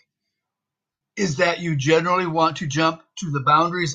is that you generally want to jump to the boundaries